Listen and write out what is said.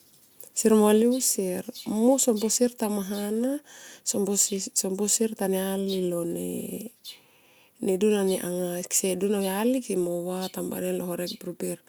sier mo valivu sier mmu son te sier tama hand so posier taniala lo ne dun anga kese dun auyali kemo va tabaden lo horek birbir.